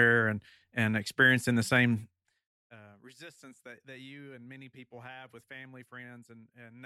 and and experiencing the same uh, resistance that that you and many people have with family, friends, and and